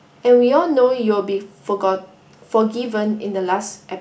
and we all know you'll be forgiven in the last